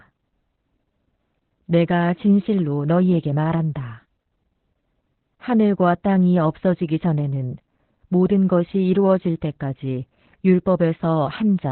내가 진실로 너희에게 말한다. 하늘과 땅이 없어지기 전에는 모든 것이 이루어질 때까지 율법에서 한